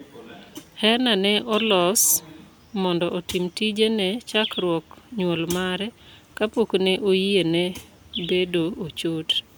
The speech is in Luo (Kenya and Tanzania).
Heena ne olos mondo otim tije ne chackruok nyuol mare ka pok ne oyie ne bedo ochot.